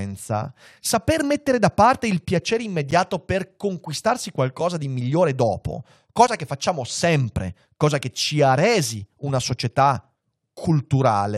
saper mettere da parte il piacere immediato per conquistarsi qualcosa di migliore dopo, cosa che facciamo sempre, cosa che ci ha resi una società culturale,